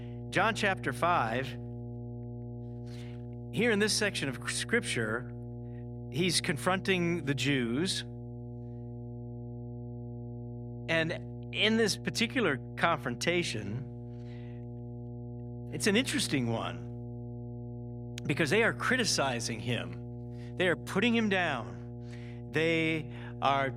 John chapter 5, here in this section of scripture, he's confronting the Jews. And in this particular confrontation, it's an interesting one because they are criticizing him, they are putting him down, they are